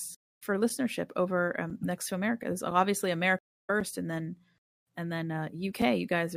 for listenership over um, next to America. obviously America first, and then and then uh, UK, you guys